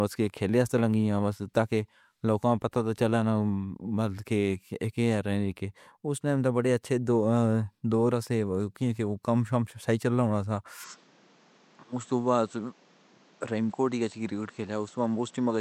کھادی اے، کھیل کھادی اے، بس تاں کہ لوکاں نوں پتہ چلے کہ اِس نے وڈے چنگے دو دور توں اے کہ کم شام سائیکل رہا سی۔ اُس وقت ریمکوڈی دی کرکٹ کھیڈی اے، اِسے موسٹیم دا